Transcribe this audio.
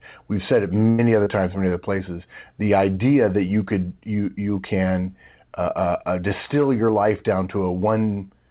We've said it many other times, many other places. The idea that you could, you, you can uh, uh, uh distill your life down to a one,